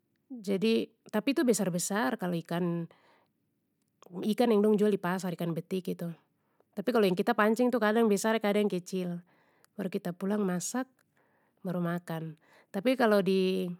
Jadi, tapi itu besar besar kalo ikan, ikan yang dong jual di pasar ikan betik itu, tapi kalo yang kita pancing kadang besar kadang kecil baru kita pulang masak baru makan, tapi kalo di,